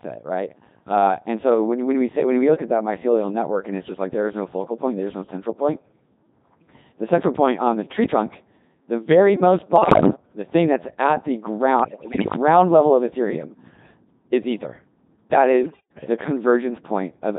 asset, right? Uh, and so when, when we say when we look at that mycelial network and it's just like there is no focal point, there is no central point. The central point on the tree trunk the very most bottom, the thing that's at the ground, the ground level of Ethereum, is Ether. That is right. the convergence point of